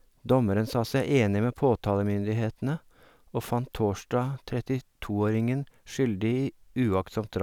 Dommeren sa seg enig med påtalemyndighetene, og fant torsdag 32-åringen skyldig i uaktsomt